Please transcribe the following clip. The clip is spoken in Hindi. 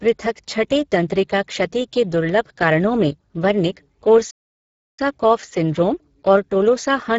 पृथक छठे तंत्रिका क्षति के दुर्लभ कारणों में वर्निक कोर्साकॉफ सिंड्रोम और टोलोसा हंट